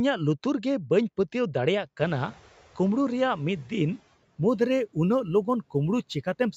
ᱤᱧᱟᱹᱜ ᱞᱩᱛᱩᱨ ᱜᱮ ᱵᱟᱹᱧ ᱯᱟᱹᱛᱭᱟᱹᱣ ᱫᱟᱲᱮᱭᱟᱜ ᱠᱟᱱᱟ ᱾ ᱠᱩᱢᱲᱩ ᱨᱮᱭᱟᱜ ᱢᱤᱫ ᱫᱤᱱ ᱢᱩᱫᱽ ᱨᱮ ᱩᱱᱟᱹᱜ ᱞᱚᱜᱚᱱ ᱠᱩᱢᱲᱩ ᱪᱤᱠᱟᱹᱛᱮᱢ